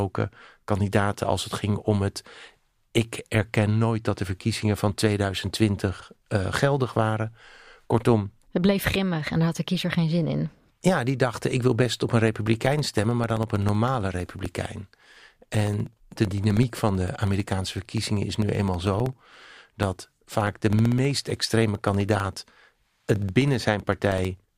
kandidaten als het ging om het. Ik erken nooit dat de verkiezingen van 2020 eh, geldig waren. Kortom. Het bleef grimmig en daar had de kiezer geen zin in. Ja, die dachten: ik wil best op een republikein stemmen, maar dan op een normale republikein. En de dynamiek van de Amerikaanse verkiezingen is nu eenmaal zo dat vaak de meest extreme kandidaat het binnen zijn partij